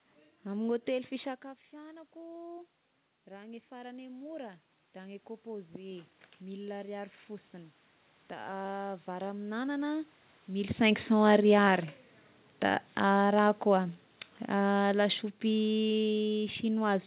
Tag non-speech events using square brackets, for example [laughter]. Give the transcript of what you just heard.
[noise] Amign'ny hôtely fisakafoagnako raha ny faragny mora da ny kômpôze [noise] mille ariary fosiny, da vary amin'agnana mille cinq cent ariary, da [hesitation] raha koa [noise] lasopy sinoazy